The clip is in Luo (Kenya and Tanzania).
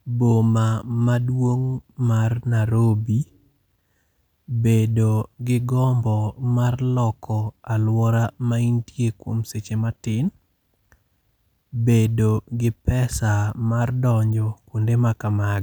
Boma maduong' mar Nairobi. Bedo gi gombo mar loko alwora maintie kuom seche matin. Bedo gi pesa mar donjo kuonde ma kamagi.